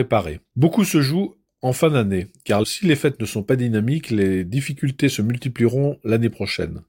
réparer. Beaucoup se joue en fin d'année, car si les fêtes ne sont pas dynamiques, les difficultés se multiplieront l'année prochaine.